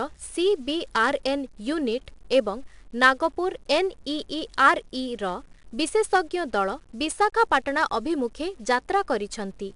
CBRN. Unit ଏବଂ Nagpur NEERI. ର ବିଶେଷଜ୍ଞ ଦଳ ବିଶାଖାପାଟଣା ଅଭିମୁଖେ ଯାତ୍ରା କରିଛନ୍ତି